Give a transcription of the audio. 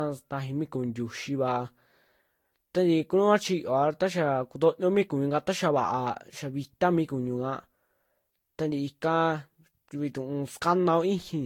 tajai mi kuñu ntiuxiva, tantii kunuaa chiyoa tayaa kutonio mii kuñuka taa xaa va'a, xaa vitaa mi kuñuka tantii ikaa vituu sakanao ixii,